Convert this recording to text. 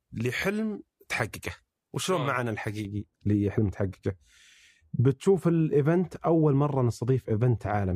لحلم تحققه وشلون المعنى آه. معنى الحقيقي لحلم تحققه بتشوف الايفنت اول مره نستضيف ايفنت عالمي